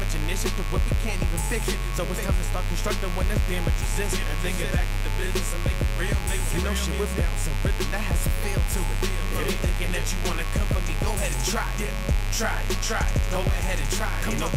this shit to where we can't even fix it. So it's time to start constructing one that's damage resistant. And then get back to the business and make it real music. You know shit with bounce and rhythm that has some feel to it. If you thinking that you wanna come for me, go ahead and try it. Try it, try it. Go ahead and try it. Ain't